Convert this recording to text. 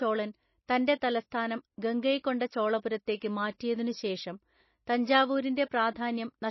ചോളൻ തന്‍റെ തലസ്ഥാനം ഗംഗൈകൊണ്ട ചോളപുരത്തേക്ക് മാറ്റിയതിനുശേഷം തഞ്ചാവൂരിന്‍റെ പ്രാധാന്യം